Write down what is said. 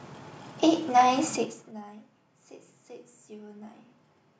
eight nine six nine six six zero nine